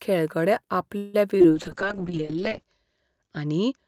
खेळगडे आपल्या विरोधकांक भियेल्ले आनी